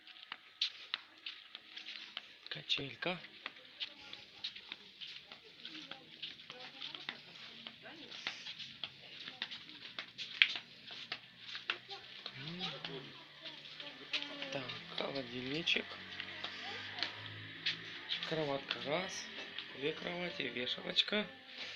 Качелька. холодильничек. Кроватка раз, две кровати, вешалочка,